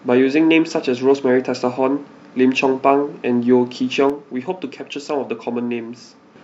by using names such as Rosemary Tessensohn Lim Chong Pang and Yeo Chee Kiong we hope to capture some of the common names